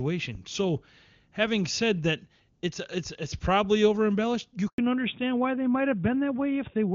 situation. So, having said that, it's it's it's probably over embellished. You can understand why they might have been that way if they